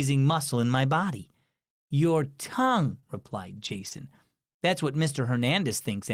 muscle in my body? Your tongue, replied Jason. That's what Mr. Hernandez thinks,